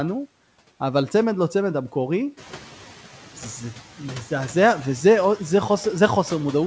אבל צמד לא צמד המקורי, זה מזעזע, וזה זה חוס, זה חוסר מודעות